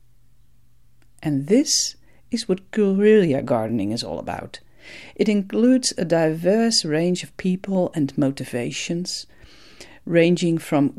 And this is what guerrilla gardening is all about. It includes a diverse range of people and motivations, ranging from